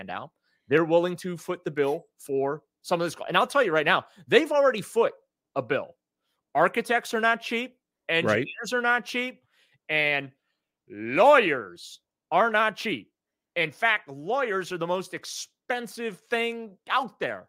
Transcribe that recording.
handout. They're willing to foot the bill for some of this. And I'll tell you right now, they've already foot a bill. Architects are not cheap, engineers right. are not cheap, and lawyers are not cheap. In fact, lawyers are the most expensive thing out there.